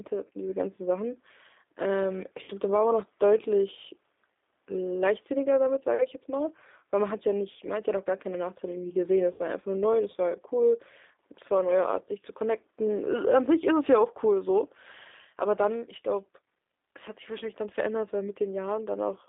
Internet und diese ganzen Sachen, ähm, ich glaube, da war man noch deutlich leichtsinniger damit, sage ich jetzt mal. Weil man hat ja nicht, man hat ja noch gar keine Nachteile irgendwie gesehen. Das ja einfach nur neu, das war ja cool, das war eine neue Art, sich zu connecten. Äh, An sich ist es ja auch cool so. Aber dann, ich glaube. Es hat sich wahrscheinlich dann verändert, weil mit den Jahren dann auch